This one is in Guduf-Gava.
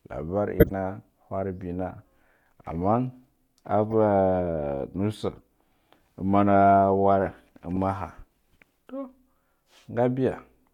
labari enna khara bina amman ava nasar ammana walla ammaha, to ngabiya